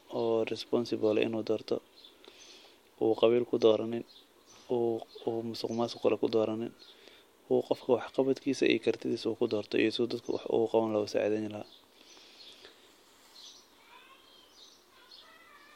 oo responsible ah inuu doorto uu qabiil ku dooranin uu uu musuqmaasuq kale ku dooranin uu qofka wax qabadkiisa iyo kartidiisa ku doorto ee si dadka wax ugu qaban lahaa u saaideen lahaa.